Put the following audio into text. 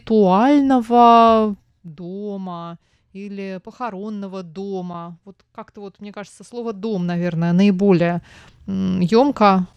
ритуального дома или похоронного дома. Вот как-то вот, мне кажется, слово «дом», наверное, наиболее емко